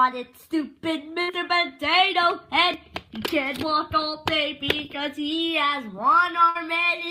It's stupid Mr. Potato Head. He can't walk all day because he has one arm